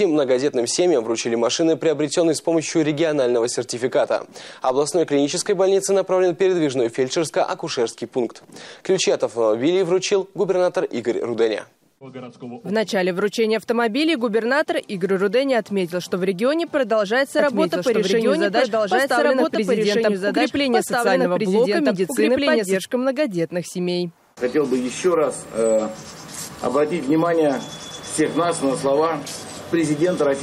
многодетным семьям вручили машины, приобретенные с помощью регионального сертификата. Областной клинической больнице направлен передвижной фельдшерско-акушерский пункт. Ключи от автомобилей вручил губернатор Игорь Руденя. В начале вручения автомобилей губернатор Игорь Рудени отметил, что в регионе продолжается работа по решению задач, поставленных президентом. Укрепление социального блока, медицины, поддержка многодетных семей. Хотел бы еще раз э, обратить внимание всех нас на слова президента